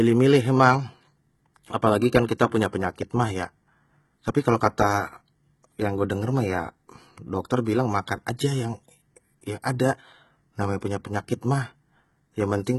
milih-milih emang. Apalagi kan kita punya penyakit maag ya, tapi kalau kata yang gue denger mah ya, dokter bilang makan aja yang yang ada, namanye punya penyakit maag yang penting